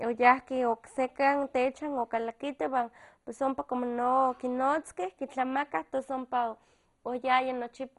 oyahki oksekan techan okalakito, iwan tos ompa como no okinotzkeh kitlamakah, tos ompa oyaya nochipa,